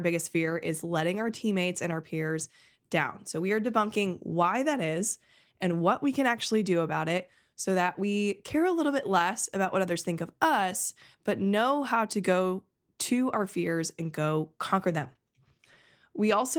biggest fear is letting our teammates and our peers down. So we are debunking why that is and what we can actually do about it so that we care a little bit less about what others think of us, but know how to go to our fears and go conquer them. We